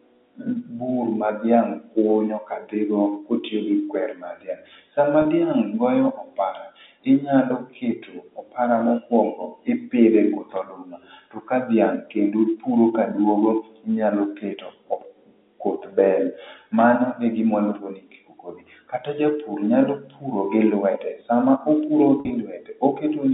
bur ma dhiang kunyo ka dhi go kotiyo gi kwer mar dhiang. Sama dhiang goyo opara inyalo keto opara mokuongo ipidhe koth oduma to ka dhiang kendo puro ka duogo tinyalo kete koth bel. Mano e gima waluongo ni kiko kodhi. Kata japur nyalo puro gi lwete, sama opuro gi lwete oketo